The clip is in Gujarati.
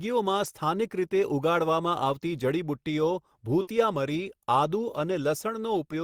વાનગીઓમાં સ્થાનિક રીતે ઉગાડવામાં આવતી જડીબુટ્ટીઓ, ભૂતિયા મરી, આદુ અને લસણનો ઉપયોગ